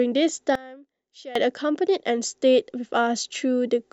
this time she has accompanied and stayed with us through the